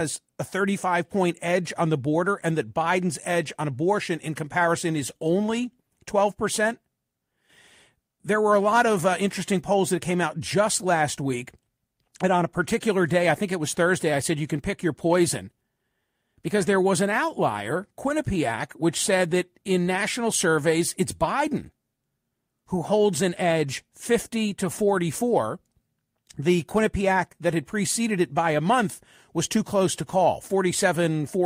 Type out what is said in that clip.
has a 35 point edge on the border and that Biden's edge on abortion in comparison is only 12%? There were a lot of uh, interesting polls that came out just last week. And on a particular day, I think it was Thursday, I said, you can pick your poison. Because there was an outlier, Quinnipiac, which said that in national surveys, it's Biden who holds an edge 50 to 44 the Quinnipiac that had preceded it by a month was too close to call, 47